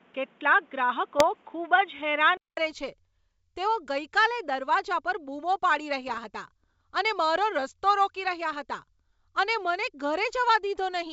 કેટલાક ગ્રાહકો ખૂબ જ હેરાન કરે છે. તેઓ ગઈકાલે દરવાજા પર બૂમો પાડી રહ્યા હતા અને મારો રસ્તો રોકી રહ્યા હતા, અને મને ઘરે જવા દીધો નહીં!